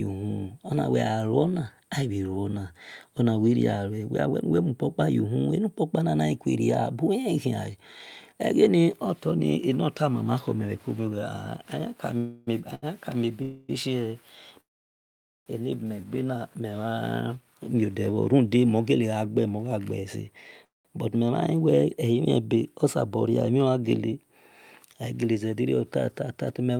unyihan onawe weawana avawana onawie lriawe buwehieahie egani otani anoraomoina himeveco miwe hia ahi kamiebshe animinmigana meveamedavo roda mogaliage ovage esia but mie mahiwe ehimiba oseborava gala agale oogini ta ta lo